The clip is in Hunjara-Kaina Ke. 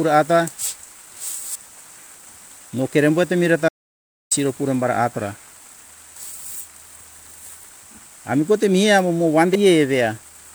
pura ata mo kerembo eto mireta siro kuro bara atora ami kote mi awo mo wan ieve eha